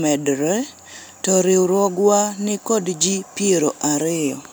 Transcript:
omedore to riwruogwa nikod jii piero ariyo